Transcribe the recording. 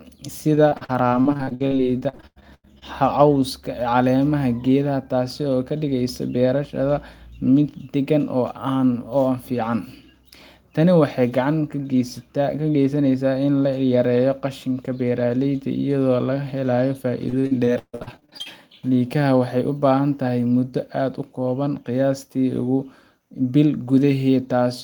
sida haramaha galleyda, cawska ama caleemaha geedaha, taas oo ka dhigaysa beerashada mid deegaan ahaan u fiican. Tani waxay gacan ka geysaneysaa in la yareeyo qashinka beeraleyda, iyadoo laga helayo faa’iido dheeraad ah. Likaha waxay ku baxaan muddo aad u kooban, qiyaastii bil gudaheed, taasoo